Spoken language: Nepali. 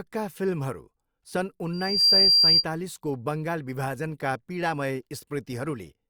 फिल्महरू सन् उन्नाइस सौ सैतालिसको बङ्गाल विभाजनका पीढामय स्मृतिहरूले